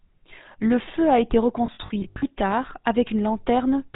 Le feu a été reconstruit plus tard avec une lanterne plus